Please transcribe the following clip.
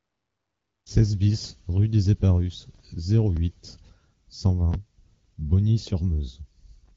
seize BIS rue des Eparus, zéro huit, cent vingt, Bogny-sur-Meuse